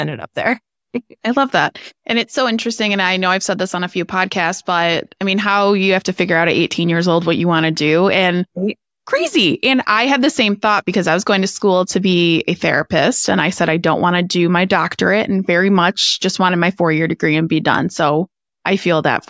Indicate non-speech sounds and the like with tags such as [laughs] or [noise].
ended up there. [laughs] I love that. And it's so interesting. And I know I've said this on a few podcasts, but I mean, how you have to figure out at 18 years old what you want to do. And crazy. And I had the same thought because I was going to school to be a therapist. And I said, I don't want to do my doctorate and very much just wanted my four year degree and be done. So I feel that